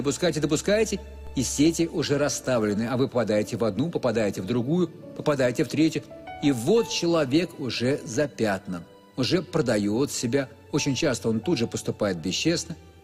допускаете, допускаете, и сети уже расставлены, а вы попадаете в одну, попадаете в другую, попадаете в третью. И вот человек уже запятнан, уже продает себя. Очень часто он тут же поступает бесчестно,